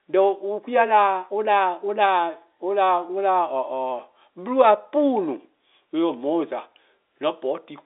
Deh 'kwi-a 'da-a 'blu-a 'puu :no, or 'ye-uh on :za. :mor :on po 'de tu+